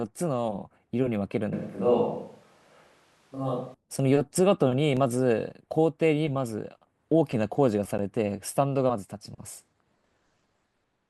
4つの色に分けるんだけど、その、その4つごとに、まず、校庭にまず大きな工事がされて、スタンドがまず立ちます。